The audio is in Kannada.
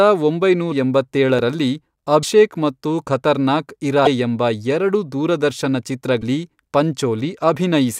ಒಂಬೈನೂರ ಎಂಬತ್ತೇಳರಲ್ಲಿ, ಅಭಿಷೇಕ್ ಮತ್ತು ಖತರ್ನಾಕ್ ಇರಾದೇ ಎಂಬ ಎರಡು ದೂರದರ್ಶನ ಚಿತ್ರಗಳಲ್ಲಿ ಪಂಚೋಲಿ ಅಭಿನಯಿಸಿದರು.